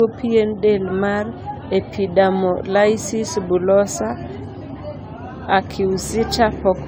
pien del mar epidermolysis bullosa acquisita pok